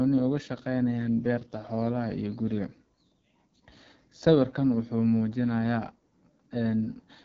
uga shaqeynaya beerta, xoolaha, iyo guriga. Sawirkan wuxuu iftiiminayaa